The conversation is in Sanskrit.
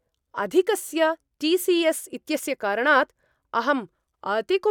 अधिकस्य टी सी एस् इत्यस्य कारणात् अहम् अतिकुपितः